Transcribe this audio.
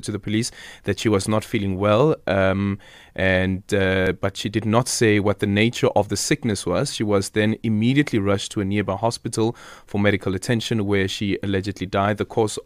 to the police that she was not feeling well, um, and uh, but she did not say what the nature of the sickness was. She was then immediately rushed to a nearby hospital for medical attention, where she allegedly died. The cause